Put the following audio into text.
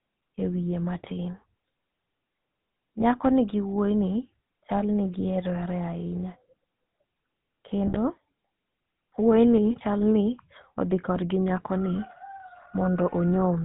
e wiye matin. Nyako ni gi wuoyi ni chal ni gihero re ahinya kendo wuoyi ni chal ni odhi kor gi nyako ni mondo onyombi.